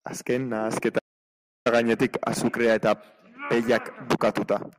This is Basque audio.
Azken nahasketarekin, bota gainetik azukrea eta pellak bukatuta.